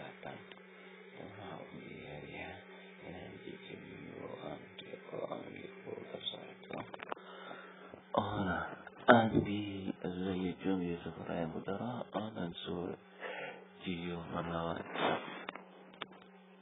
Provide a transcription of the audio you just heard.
tan, tan waxa udiyaraya inan jajabiyo oo aan dhab sarto ona biyo, jumbi iyo sokor aan kudaro o aan jabiyo mar labaad